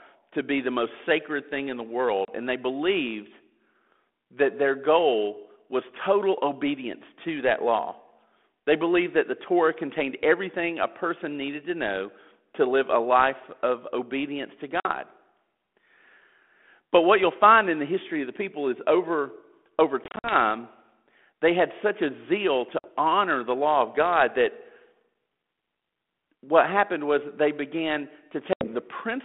to be the most sacred thing in the world, and they believed that their goal was total obedience to that law. They believed that the Torah contained everything a person needed to know to live a life of obedience to God. But what you'll find in the history of the people is over, over time, they had such a zeal to honor the law of God that what happened was they began to take the